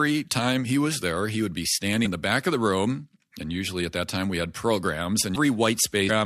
time he was there, he would be standing in the back of the room. And usually at that time we had programs and every white space program